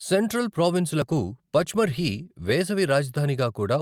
central ప్రావిన్సులకు పచ్మర్హి వేసవి రాజధానిగా కూడా